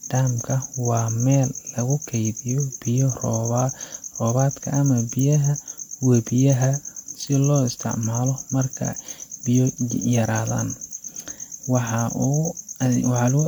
dam ka waa meel lagu kaydiyo biyo roobaadka ama biyaha webiyaha si loo isticmaalo marka biyo yaraan jirto. Waxa uu u